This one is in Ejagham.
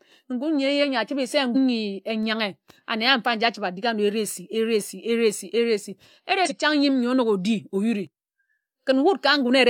nkuń nji eje achibe se nkún nyi eyanghe ane a mfa ochibe adik áno eresi eresi eresi eresi eresi chan yim nyi onok odi oyuri ken wud ka nkun eyire